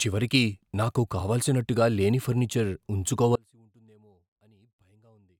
చివరికి నాకు కావలసినట్టుగా లేని ఫర్నిచర్ ఉంచుకోవలసి